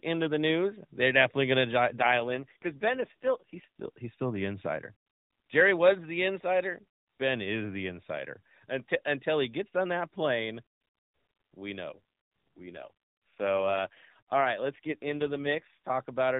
into the news. They're definitely gonna j- dial in because Ben is still he's still he's still the insider. Jerry was the insider. Ben is the insider until until he gets on that plane. We know, we know. So, uh, all right, let's get into the mix. Talk about it